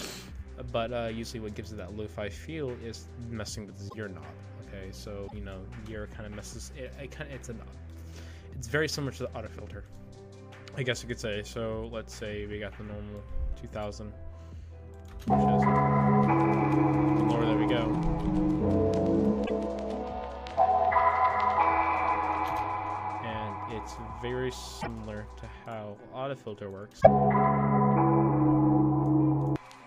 but uh, usually what gives it that lo-fi feel is messing with this gear knob. Okay, so you know gear kind of messes. It, it kind of it's a knob. It's very similar to the auto filter, I guess you could say. So let's say we got the normal 2000, which is the lower there we go, and it's very similar to how auto filter works.